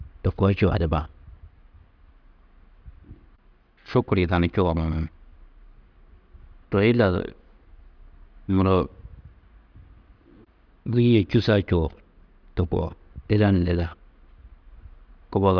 to koo čuo adiba-ã. Sukur yidanú čuo uũ, toi yilaadu, muro buîe čûsa čuo, to koo, lila ni lila. Kubogaa